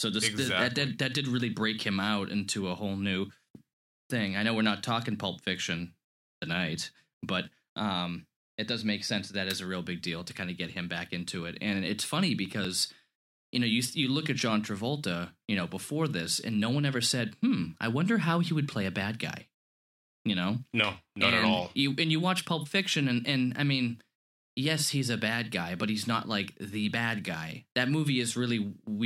So this exactly. that, that that did really break him out into a whole new thing. I know we're not talking pulp fiction tonight, but um, it does make sense that, that is a real big deal to kind of get him back into it. And it's funny because you know you you look at John Travolta, you know, before this, and no one ever said, "Hmm, I wonder how he would play a bad guy." You know? No, not and at all. You and you watch Pulp Fiction, and and I mean. Yes, he's a bad guy, but he's not like the bad guy. That movie is really